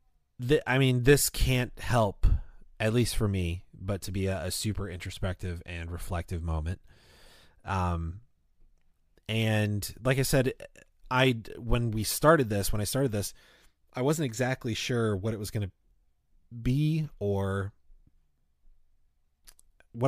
th- I mean, this can't help, at least for me, but to be a, a super introspective and reflective moment. Um, and like I said, I when we started this, when I started this, I wasn't exactly sure what it was going to be or what